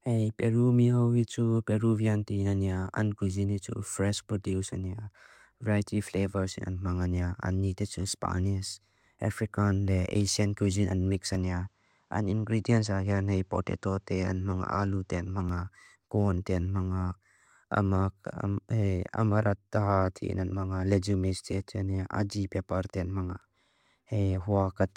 Peruvian, peruvian tina nia. An kuzini tu fresh produce nia. Variety flavors an manga nia. An nita tu spanish. African, asian kuzini an mixa nia. An ingredients a here nia. Potato tina nia. Alu tina nia. Corn tina nia. Amarata tina nia. Legumes tina nia. Aji pepper tina nia. Huacate